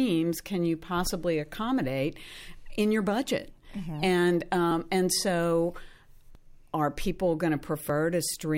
can you possibly accommodate in your budget? Mm-hmm. And um, and so, are people going to prefer to stream